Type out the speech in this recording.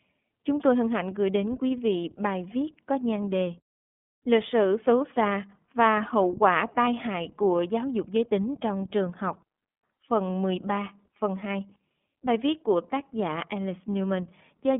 chúng tôi hân hạnh gửi đến quý vị bài viết có nhan đề Lịch sử xấu xa và hậu quả tai hại của giáo dục giới tính trong trường học, phần 13, phần 2. Bài viết của tác giả Alice Newman do